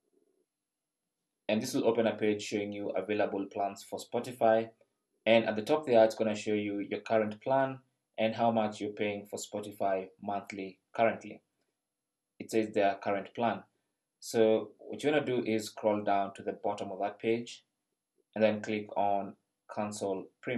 And this will open a page showing you available plans for Spotify. And at the top there, it's gonna show you your current plan and how much you're paying for Spotify monthly currently it says their current plan. So what you want to do is scroll down to the bottom of that page and then click on Cancel